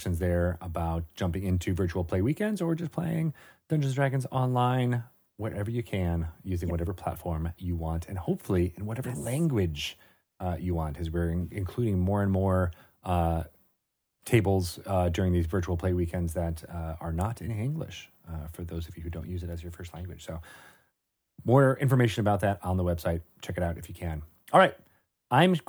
there about jumping into virtual play weekends or just playing Dungeons Dragons online wherever you can using yep. whatever platform you want and hopefully in whatever yes. language uh, you want as we're in- including more and more uh, tables uh, during these virtual play weekends that uh, are not in English for those of you who don't use it as your first language. So more information about that on the website. Check it out if you can. All right. I'm Greg